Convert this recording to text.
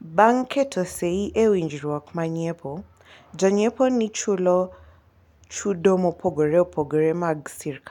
Bang' keto sei e winjruok ma nyiepo, janyiepo ni chulo chudo mopogore opogore mag sirikal